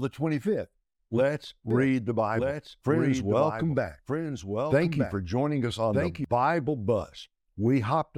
the 25th. Let's read the Bible. Friends, welcome back. Thank you for joining us on the Bible Bus. We hopped